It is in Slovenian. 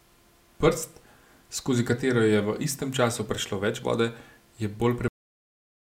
Prst, skozi katero je v istem času prešlo več vode, je bolj